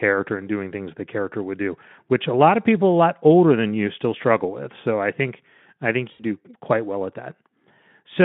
character and doing things the character would do, which a lot of people a lot older than you still struggle with. So I think I think do quite well at that.